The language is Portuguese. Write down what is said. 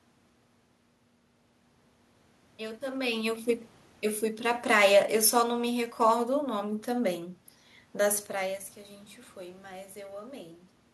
Eu também, eu fui, eu fui pra praia. Eu só não me recordo o nome também das praias que a gente foi, mas eu amei.